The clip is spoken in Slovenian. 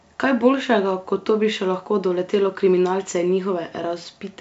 Kaj boljšega kot to bi še lahko doletelo kriminalce in njihove razvpite